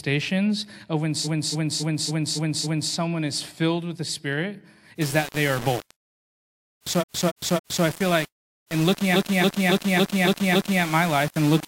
manifestations of when someone is filled with the Spirit is that they are bold. So I feel like in looking at my life and looking